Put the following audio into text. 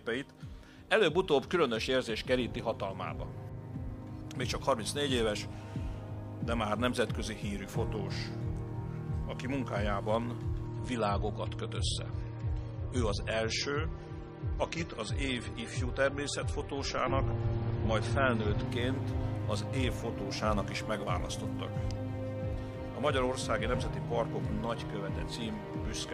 képeit, előbb-utóbb különös érzés keríti hatalmába. Még csak 34 éves, de már nemzetközi hírű fotós, aki munkájában világokat köt össze. Ő az első, akit az év ifjú természetfotósának, majd felnőttként az év fotósának is megválasztottak. Magyarországi Nemzeti Parkok nagykövete cím büszke